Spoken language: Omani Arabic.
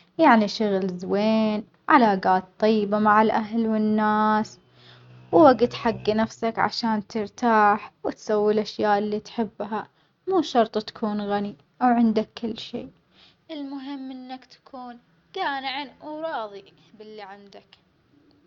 عن نفسك، محقق أهدافك، ومحيط نفسك بناس يحبونك ويدعموك. الحياة الجيدة فيها صحة، هدوء، وقناعة، وما تنسى تستمتع بالأشياء الصغيرة مثل قهوة الصبح أو ضحكة مع صديق. الأهم إنك تكون قريب من ربك وعارف قيمة اللحظات اللي تعيشها.